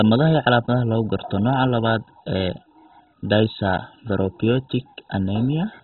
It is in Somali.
calaamadaha iyo calaamadaha lagu garto nooca labaaad ee dyserythropoietic anemia?